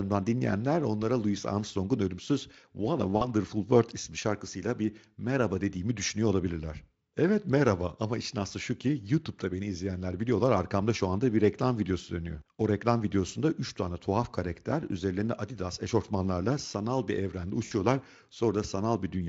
dinleyenler onlara Louis Armstrong'un ölümsüz What a Wonderful World ismi şarkısıyla bir merhaba dediğimi düşünüyor olabilirler. Evet merhaba ama işin aslı şu ki YouTube'da beni izleyenler biliyorlar arkamda şu anda bir reklam videosu dönüyor. O reklam videosunda 3 tane tuhaf karakter üzerlerine Adidas eşofmanlarla sanal bir evrende uçuyorlar. Sonra da sanal bir